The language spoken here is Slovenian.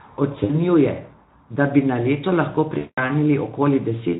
Ocenjuje, da bi na leto lahko prihranili okoli deset